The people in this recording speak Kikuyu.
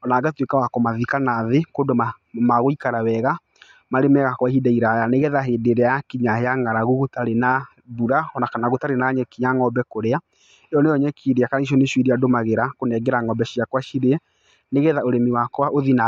Ona ngatuĩka wa kũmathika nathi, kũndũ magũikara wega, marĩ mega kwa ihinda iraya nĩgetha hĩndĩ ĩrĩa yakinya ya ng'aragu gũtarĩ na mbura ona kana gũtarĩ na nyeki ya ng'ombe kũrĩa, ĩyo nĩyo nyeki ĩrĩa kana icio nĩcio iria irĩa ndũmagĩra kũnengera ng'ombe ciakwa cirĩe. Nĩgetha ũrĩmi wakwa ũthi na